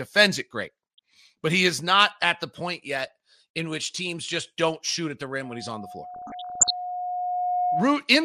defends it great. But he is not at the point yet in which teams just don't shoot at the rim when he's on the floor. Root